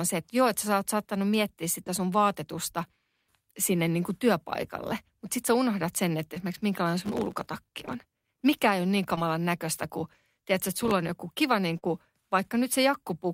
on se, että joo, että sä oot saattanut miettiä sitä sun vaatetusta sinne niin kuin työpaikalle. Mutta sitten sä unohdat sen, että esimerkiksi minkälainen sun ulkotakki on. Mikä ei ole niin kamalan näköistä kuin, tiedätkö, että sulla on joku kiva niin kuin, vaikka nyt se jakkupuku